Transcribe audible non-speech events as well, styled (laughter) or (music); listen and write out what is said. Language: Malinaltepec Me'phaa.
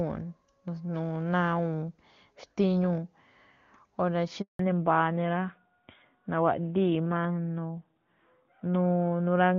(noise) najnu̱u̱ꞌ ná awúun xtíñuu̱. Óra̱ xí naꞌne mba̱a̱ ne̱ rá, (noise) naguáꞌdii̱ máꞌ (hesitation) (noise) nuranguu̱n